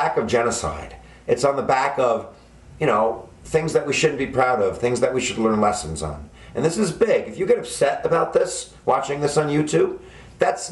back of genocide. It's on the back of you know, things that we shouldn't be proud of, things that we should learn lessons on. And this is big. If you get upset about this, watching this on YouTube, that's